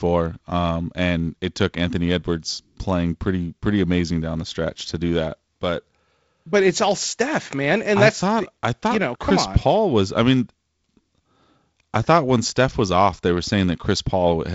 before, um, and it took Anthony Edwards playing pretty pretty amazing down the stretch to do that. But but it's all Steph, man, and that's I thought I thought you know Chris Paul was. I mean, I thought when Steph was off, they were saying that Chris Paul has